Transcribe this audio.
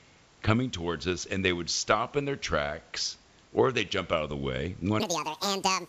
coming towards us and they would stop in their tracks or they'd jump out of the way, one or the other. And um,